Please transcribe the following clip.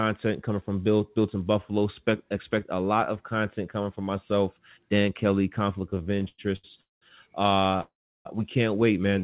content coming from Built Built in Buffalo. Expect expect a lot of content coming from myself, Dan Kelly, Conflict of Interest. Uh, we can't wait, man.